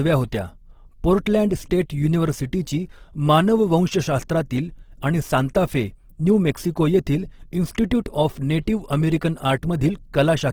होत्या, Portland state युनिव्हर्सिटीची मानववंशशास्त्रातील आणि सांता फे, न्यू मेक्सिको येथील इन्स्टिट्यूट ऑफ नेटीव्ह अमेरिकन आर्टमधील कला